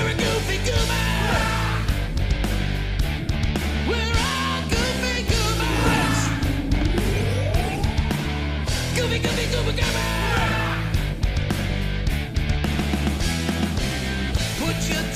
Scooby, Gooby, Dooby, Gooby!